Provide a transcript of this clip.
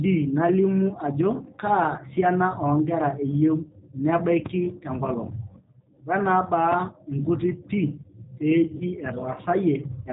nalimu ajo kaa siana oonkera eyiew nebaiki tengolong', wenebaa inkuti pii peeji etarasayie